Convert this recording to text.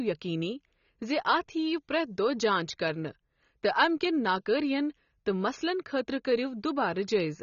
یقینی زِ اتھ یِیہِ پرٛٮ۪تھ دۄہ جانٛچ کرنہٕ۔ تہٕ امہِ کٮ۪ن ناکارۍیَن تہٕ مسلن خٲطرٕ کٔرِو دُبارٕ جٲیزٕ۔